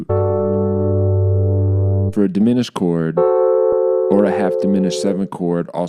for a diminished chord or a half diminished seven chord, also